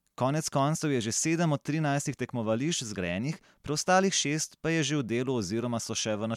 Konec koncev je že sedem od trinajstih tekmovališč zgrajenih, preostalih šest pa je že v delu oziroma so še v